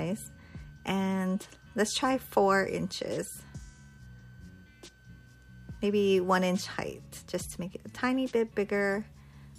size. And let's try four inches. Maybe one inch height just to make it a tiny bit bigger.